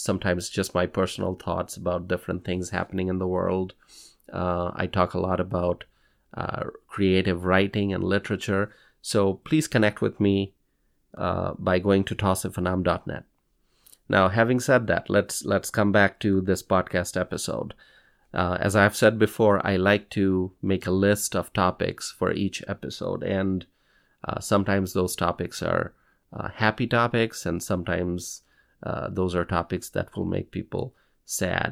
sometimes just my personal thoughts about different things happening in the world. Uh, I talk a lot about uh, creative writing and literature. So please connect with me uh, by going to tawsifanam.net. Now, having said that, let's let's come back to this podcast episode. Uh, as I've said before, I like to make a list of topics for each episode, and sometimes those topics are happy topics, and sometimes uh, those are topics that will make people sad,